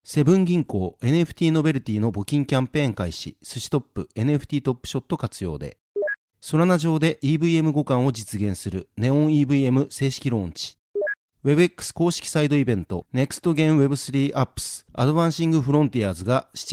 セブン銀行 NFT ノベルティの募金キャンペーン開始、寿司トップ NFT トップショット活用で。ソラナ上で EVM 互換を実現するネオン EVM 正式ローンチ。WebX 公式サイドイベント NextGenWeb3 Apps Advancing Frontiers が7